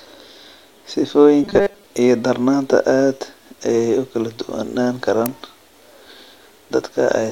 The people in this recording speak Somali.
Sifooyinka iyo darnaanta aad ayey ugu kala duwanaan karaan dadka ay